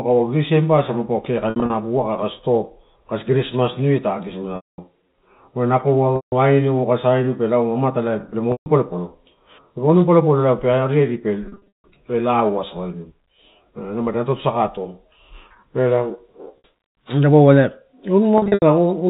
december sagu poke ai manubu waka gai stop. Rasi christmas new year ta agesimu elato. Ai napo auru auneu saga sainiu matala onu palopalo. Onu palopalo ela pe ari ati pe laoasa. Ela mada ato sagato ela dapaua ela onumugeala,